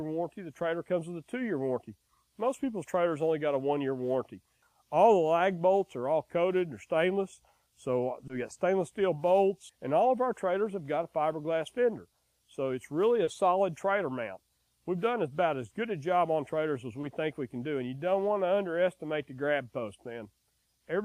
warranty. The trailer comes with a two-year warranty. Most people's trailers only got a one-year warranty. All the lag bolts are all coated, they're stainless. So we got stainless steel bolts, and all of our trailers have got a fiberglass fender. So it's really a solid trailer mount. We've done about as good a job on trailers as we think we can do, and you don't want to underestimate the grab post, man.